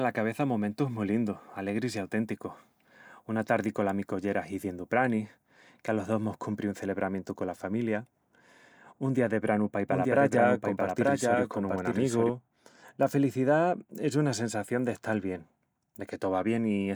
ala cabeça momentus mu lindus, alegris i auténticus. Una tardi cola mi collera hiziendu pranis, que alos dos mos cumpri un celebramientu cola familia, un día de branu paí pa la praya, compartil risorius con un güen amigu. La felicidá es una sensación d'estal bien, de que tó va bien i